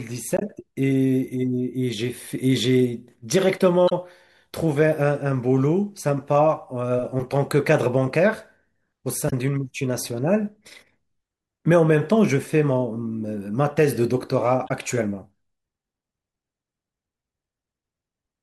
2017 et, et- et j'ai fait- et j'ai directement trouvé un, un boulot sympa euh, en tant que cadre bancaire au sein d'une multinationale. Mais en même temps, je fais mon- ma thèse de doctorat actuellement